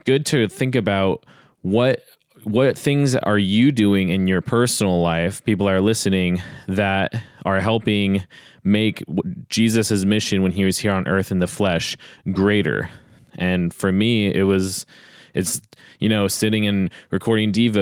good to think about what what things are you doing in your personal life people are listening that are helping make jesus' mission when he was here on earth in the flesh greater and for me it was it's you know sitting and recording devos